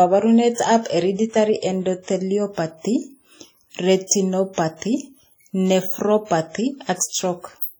kaabarunetap Hereditary endotheliopathy, retinopathy, nephropathy, and stroke?